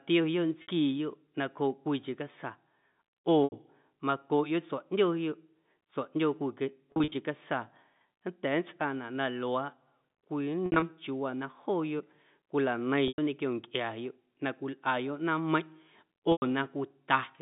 matioyoꞌ ntsquiiyoꞌ nacjooꞌ cwiicheⁿ casaa oo macoꞌyoꞌ tsuaꞌndyooyoꞌ, tsuaꞌndyooyoꞌ cwique cwiicheⁿ casaa nnda̱a̱ nntsꞌaanaꞌ na luaaꞌ cwii nnom chiuuwaa na jooyoꞌ cwilaneiⁿyoꞌ ñequio ncꞌiaayoꞌ na cwilꞌayoꞌ ꞌnaaⁿmeiⁿꞌ na cwitayoꞌ.